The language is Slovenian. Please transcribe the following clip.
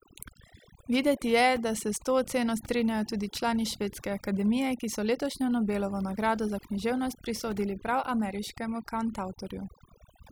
Videti je, da se s to oceno strinjajo tudi člani Švedske akademije, ki so letošnjo Nobelovo nagrado za književnost prisodili prav ameriškemu kantavtorju.